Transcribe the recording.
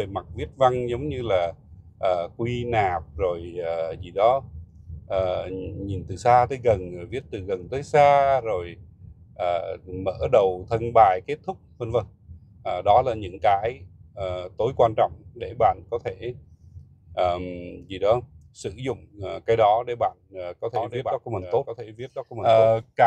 mặt viết văn giống như là uh, quy nạp rồi uh, gì đó uh, nhìn từ xa tới gần viết từ gần tới xa rồi uh, mở đầu thân bài kết thúc vân vân uh, đó là những cái uh, tối quan trọng để bạn có thể um, gì đó sử dụng uh, cái đó để bạn uh, có thể viết document tốt uh,